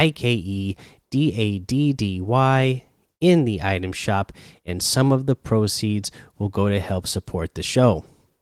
I K E D A D D Y in the item shop, and some of the proceeds will go to help support the show.